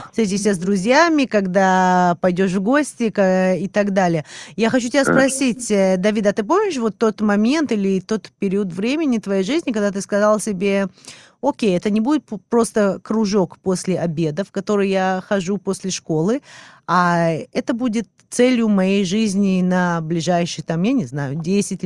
встретитесь с друзьями, когда пойдешь в гости э, и так далее. Я хочу тебя спросить, э, Давид, а ты помнишь вот тот момент или тот период времени твоей жизни, когда ты сказал себе, окей, это не будет просто кружок после обеда, в который я хожу после школы, а это будет целью моей жизни на ближайшие, там, я не знаю, 10